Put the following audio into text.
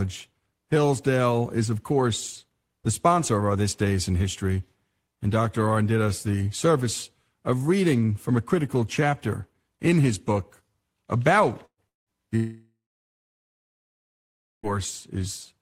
Hillsdale is, of course, the sponsor of our This Days in History. And Dr. Arnn did us the service of reading from a critical chapter in his book about the course, is